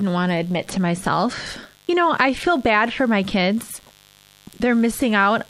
want to admit to myself. You know, I feel bad for my kids. They're missing out